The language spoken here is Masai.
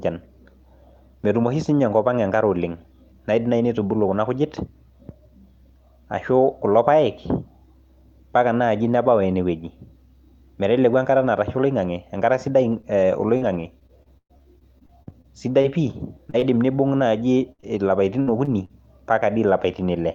enchan, metum oshi sii ninye enkopang' enkare oleng' kelo naaaji nitubulu kuna kujit ashu kulo payek ompaka naaji nebau eneweji, meteleku engata sidai olaing'ang'e ashuu enkata sidai pii naidim naaji nibung' ilapaitin imiet ampaka ilapaitin